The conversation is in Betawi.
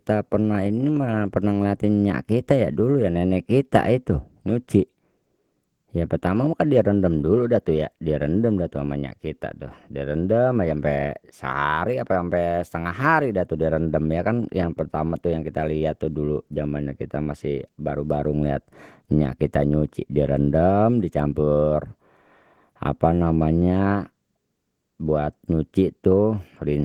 kita pernah ini pernah mah ngelihatin enyak kita ya dulu ya nenek kita itu nyuci ya pertama mah kan dia rendem dulu dah tu ya dia rendem dah tu ama enyak kita tuh dia rendem aja ampe sehari apa sampai setengah hari dah tu direndem ya kan yang pertama tuh yang kita lihat tuh dulu zamannya kita masih baru baru ngeliat enyak kita nyuci direndam dicampur apa namanya, buat nyuci tuh